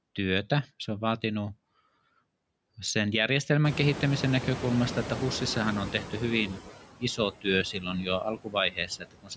työtä. Se on vaatinut sen järjestelmän kehittämisen näkökulmasta, että Hussissahan on tehty hyvin iso työ silloin jo alkuvaiheessa, että kun se